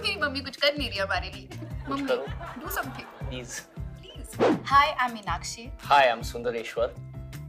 मेरी मम्मी कुछ कर नहीं रही हमारे लिए मम्मी do something please please hi I am Meenakshi hi I am Sundareshwar